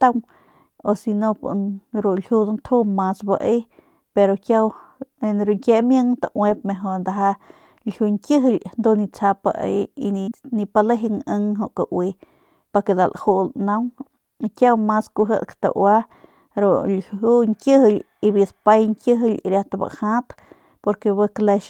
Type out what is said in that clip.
taung u si no ru ljiu danju mas bae pero kiau en biu ñkie ming tauip mejor ndaja ljiu ñkijily ndu nip tsjap bae y nip alejeng imp kaue pa ke nda laju lanaung kiu mas kujidk taua ru ljiu ñkijily y ru dapay ñkijily riat bajay bi kle